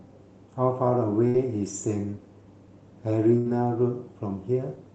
how far away is Saint Helena Road from here